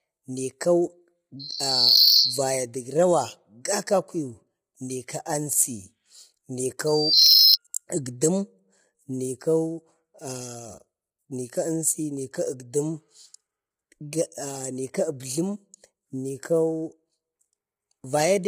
nikau vaya dək rawa ga kakuyu nika ansi, nikau əgdəm, nikan, nika ansi nika əgdəm nika əbjlm nikau vaya dai